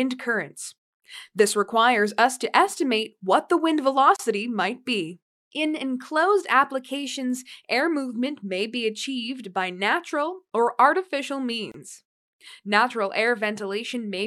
wind currents. This requires us to estimate what the wind velocity might be. In enclosed applications, air movement may be achieved by natural or artificial means. Natural air ventilation may